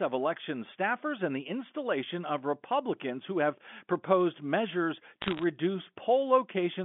of election staffers, and the installation of Republicans who have proposed measures to reduce poll locations